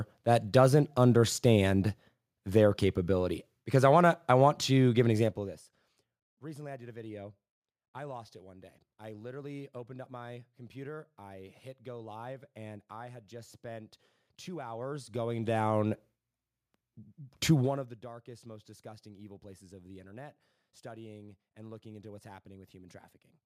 that doesn't understand their capability? Because I want to, I want to give an example of this. Recently, I did a video. I lost it one day. I literally opened up my computer, I hit go live, and I had just spent two hours going down to one of the darkest, most disgusting, evil places of the internet, studying and looking into what's happening with human trafficking.